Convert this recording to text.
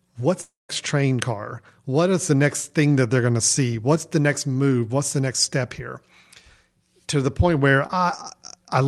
what's next train car? What is the next thing that they're going to see? What's the next move? What's the next step here? To the point where I, I